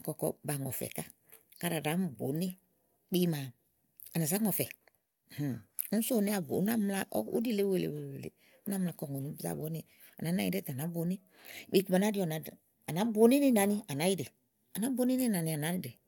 kɔkɔ ba ŋɔ̀fɛ̀ ká kaɖi à ɖàá mi bòoné elí maa à nà zá ŋɔ̀fɛ̀ úni sú oné àbù ná mla úɖi le wèe le wèeè, ú ná mla kɔ ùŋonì zá bonéè à nàá nányi ɖɛ́ɛ́tè à nàá boné iku ma ná ɖi ɔ̀nani tè à nàá boné ni éènàani à nàá yì ɖè à nàá boné ni éènàani à nàá yiɖè